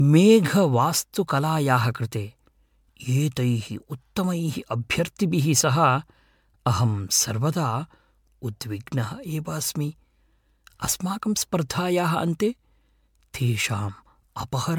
मेघवास्तुकलायाः कृते एतैः उत्तमैः अभ्यर्थिभिः सह अहं सर्वदा उद्विग्नः एव अस्मि। अस्माकं स्पर्धायाः अन्ते तेषां अपहरणं